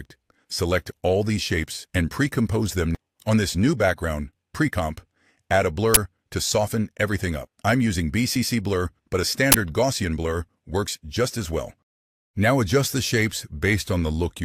Select all these shapes and pre-compose them. On this new background, pre-comp, add a blur to soften everything up. I'm using BCC blur, but a standard Gaussian blur works just as well. Now adjust the shapes based on the look you